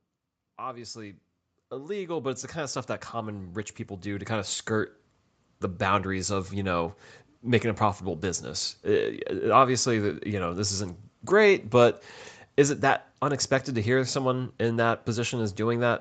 obviously illegal, but it's the kind of stuff that common rich people do to kind of skirt the boundaries of you know making a profitable business. It, uh, obviously, you know this isn't great, but is it that unexpected to hear someone in that position is doing that?